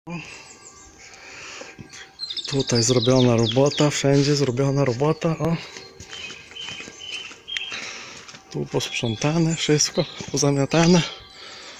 Tutaj zrobiona robota, wszędzie zrobiona robota. O. Tu posprzątane wszystko, pozamiatane.